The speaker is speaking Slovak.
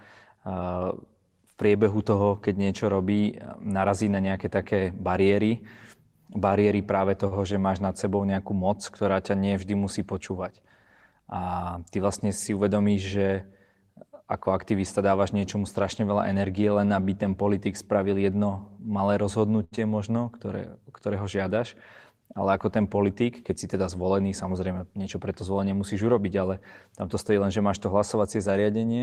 v priebehu toho, keď niečo robí, narazí na nejaké také bariéry, bariéry práve toho, že máš nad sebou nejakú moc, ktorá ťa nevždy musí počúvať. A ty vlastne si uvedomíš, že ako aktivista dávaš niečomu strašne veľa energie, len aby ten politik spravil jedno malé rozhodnutie možno, ktoré, ktorého žiadaš. Ale ako ten politik, keď si teda zvolený, samozrejme niečo pre to zvolenie musíš urobiť, ale tam to stojí len, že máš to hlasovacie zariadenie